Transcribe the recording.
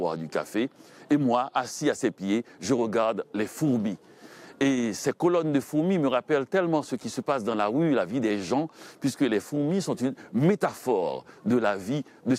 boire du café. Et moi, assis à ses pieds, je regarde les fourmis. Et ces colonnes de fourmis me rappellent tellement ce qui se passe dans la rue, la vie des gens, puisque les fourmis sont une métaphore de la vie de